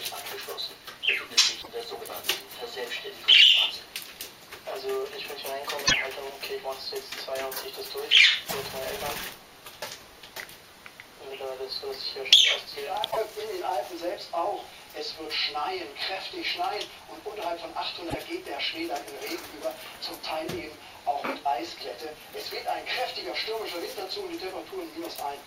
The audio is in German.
abgeschlossen, befindet sich in der sogenannten Verselbstständigungsphase. Also ich will hier reinkommen der Haltung, okay, ich mache jetzt zwei Jahre und ziehe das durch. meine Eltern. Und mittlerweile ist es so, dass ich hier schon ausziehe. Ja, in den Alpen selbst auch es wird schneien, kräftig schneien und unterhalb von 800 geht der Schnee dann in Regen über, zum Teil eben auch mit Eisklette. Es weht ein kräftiger stürmischer Wind dazu und die Temperaturen minus 1